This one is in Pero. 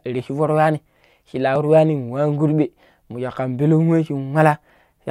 erim juro wahalaim sheruforowalim kurɓem mu caƙƙan riɓon ma shin wala